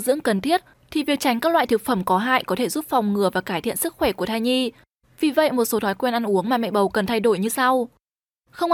dưỡng cần thiết, thì việc tránh các loại thực phẩm có hại có thể giúp phòng ngừa và cải thiện sức khỏe của thai nhi. Vì vậy, một số thói quen ăn uống mà mẹ bầu cần thay đổi như sau. Không